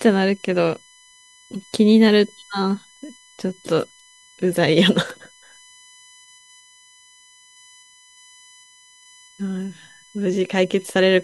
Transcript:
ちゃなるけど、気になるな。ちょっと、うざいよな。うん、無事解決される